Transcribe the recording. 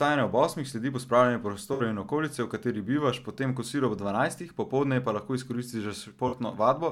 vstajanje ob osmih, sledi pospravljanje prostorov in okolice, v kateri bivaš, potem kosilo ob dvanajstih, popoldne pa lahko izkoristiš za športno vadbo,